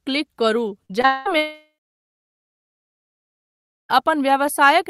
click करू जाहिमे अपन व्यवसायक